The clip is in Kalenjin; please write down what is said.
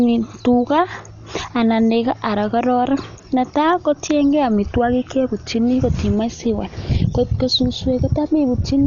tuga anan nego, anan ng'rorek. Netai kotienge amitwogik chebutyini ngot imoche siwal. Ngotko suswek kotam ibutyini